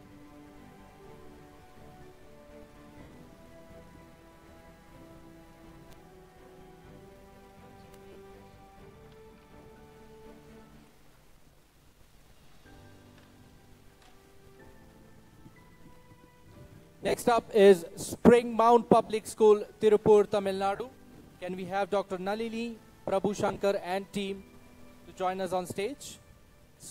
Next up is Spring Mount Public School, Tirupur, Tamil Nadu. Can we have Dr. Nalini, Prabhu Shankar and team to join us on stage?